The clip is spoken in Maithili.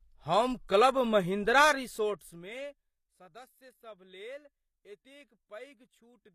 हम क्लब महिंद्रा रिसॉर्ट्समे सदस्यसभ लेल एतेक पैघ छूट